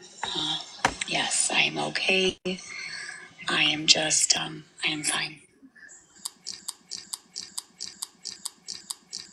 Uh, yes, I am okay. I am just, um, I am fine.